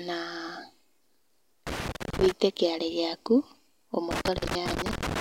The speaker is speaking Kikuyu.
kana ũite kĩarĩ gĩaku, ũmotore nyanya,